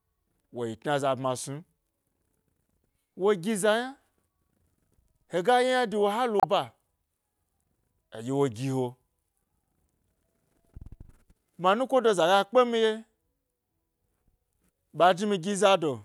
woyi tna za bmasnu m wogiza yna hega ye yna dewo ha lo ba eɗye wo gihe ma anukodo zaɓa kpemi ye ɓa jni mi gi zado,